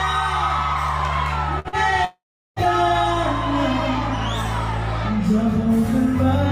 Jauh kemana